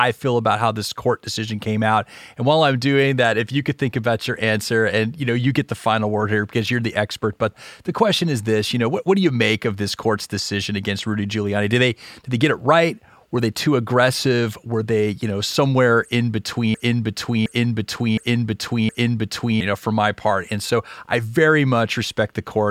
I feel about how this court decision came out. And while I'm doing that, if you could think about your answer and, you know, you get the final word here because you're the expert. But the question is this, you know, what, what do you make of this court's decision against Rudy Giuliani? Did they, did they get it right? Were they too aggressive? Were they, you know, somewhere in between? you know, for my part. And so I very much respect the courts